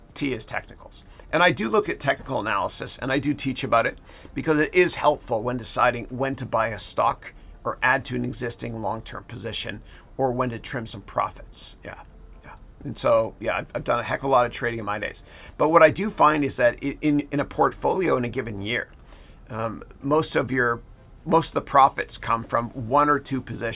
T is technicals. And I do look at technical analysis and I do teach about it because it is helpful when deciding when to buy a stock or add to an existing long term position or when to trim some profits. Yeah. yeah. And so, yeah, I've, I've, done a heck of a lot of trading in my days. But what I do find is that in, in a portfolio in a given year, um, most of your most of the profits come from one or two positions